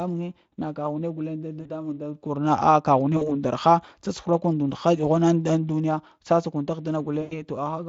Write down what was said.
dadamuŋe, na kaghune guleŋ da dada muŋ da kor na ah ka ghune unda rəha tsacuhura run nda undha ɗughwana ŋ duniya sassa kun dah dəna guleŋe to aghaŋ,